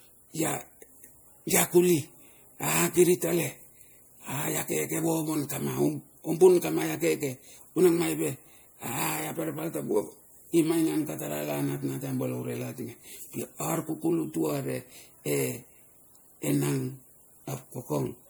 dia kuli ea kiri tale. Ea ia kevovon kama. Ombun kama ia keke. Vunang maive ea ia pere pa al tambu ava imaingan ka tarala natnat ia balaure latinge pi arkukul utuia re enang ap kokong.